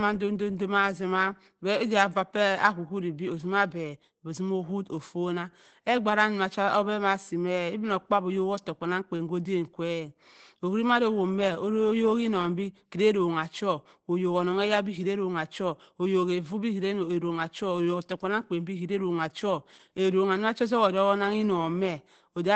mando-do-do mazimauh, va pee abuo-owuri be ozime be ofonna ebuera cha be mu asi me ibinokpaadyi obuok ottoku me owuribi eyoma enonn be karra orronngh cho eyoma onnongh-e bi karri orrongu cho eyoma evu bi karra orrongh cho eyom ottoku kpannamkpen bi karra orronngu cho arronngu se otzubu nanni ennon me ebji